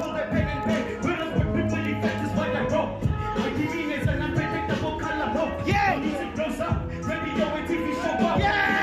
hold a pen and pen, when I'm with people, in is what I wrote. My TV is an unpredictable color hope. Yeah. Music grows up, ready radio and TV show up.